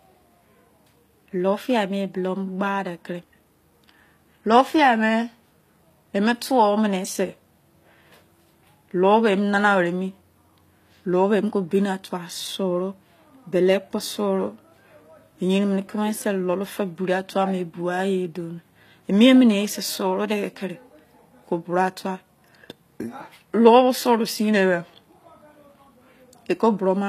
lor fia buru gba de-ke loi fia me-tho mene sei, lor bo enana were mie, loi ke bini doua suru, bele kpo suru yerin keme si lole fei biri ka fua kumu ebugha ye dor emie ne ye sei suru, ke bure tha, loi bo suru ser na beh e buru